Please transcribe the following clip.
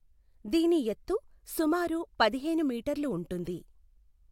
దీని ఎత్తు సుమారు పదిహేను మీటర్లు ఉంటుంది.